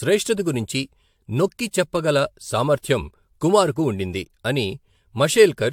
శ్రేష్ఠత గురించి నొక్కి చెప్పగల సామర్థ్యం కుమార్కు ఉండింది అని మషేల్కర్